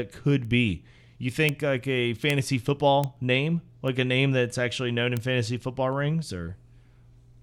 that could be? You think like a fantasy football name, like a name that's actually known in fantasy football rings, or